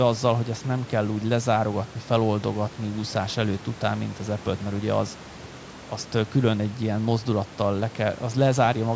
azzal, hogy ezt nem kell úgy lezárogatni, feloldogatni úszás előtt után, mint az Apple-t, mert ugye az, azt külön egy ilyen mozdulattal le kell, az lezárja